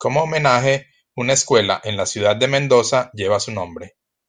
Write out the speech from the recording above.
Como homenaje, una escuela en la ciudad de Mendoza lleva su nombre.